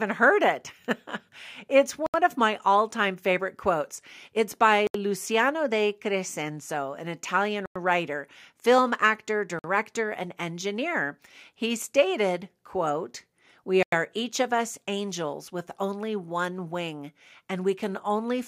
heard it. it's one of my all time favorite quotes. It's by Luciano de Crescenzo, an Italian writer, film actor, director, and engineer. He stated, quote, we are each of us angels with only one wing, and we can only